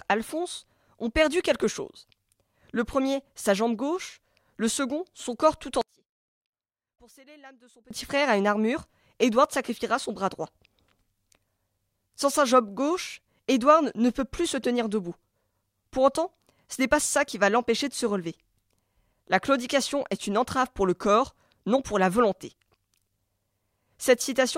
Alphonse, ont perdu quelque chose. Le premier, sa jambe gauche, le second, son corps tout entier. Pour sceller l'âme de son petit frère à une armure, Edward sacrifiera son bras droit. Sans sa jambe gauche, Edward ne peut plus se tenir debout. Pour autant, ce n'est pas ça qui va l'empêcher de se relever. La claudication est une entrave pour le corps, non pour la volonté. Cette citation